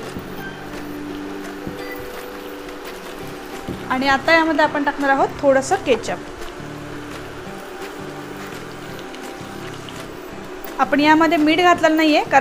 आणि आता यामध्ये आपण टाकणार आहोत थोडंसं केचप आपण यामध्ये मीठ घातलेलं नाही आहे कारण